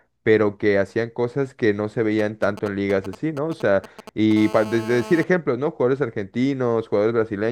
pero que hacían cosas que no se veían tanto en ligas así, ¿no? O sea, y para decir ejemplos, ¿no? Jugadores argentinos, jugadores brasileños,